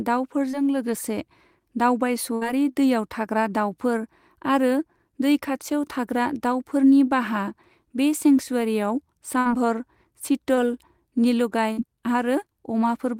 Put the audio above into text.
दावफोरजों लोगोसे दावबायस'आरि दैआव थाग्रा दावफोर आरो दै खाथियाव थाग्रा दावफोरनि बाहा, बे सेंक्सुवेरियाव सांभर, चीतल, नीलगाय आरो अमाफोरबो